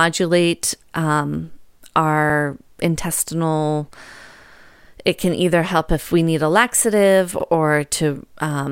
modulate um, our intestinal. It can either help if we need a laxative or to um,